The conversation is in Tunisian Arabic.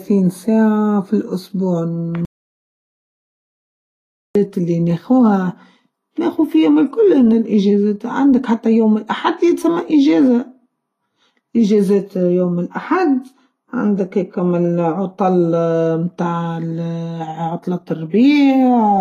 ثلاثين ساعه في الأسبوع و ااا الإيجازات إلي ناخوها ناخو فيها من كل الإيجازات عندك حتى يوم الأحد يتسمى إجازه إجازات يوم الأحد عندك هاكا العطل اا تاع ال اا عطله الربيع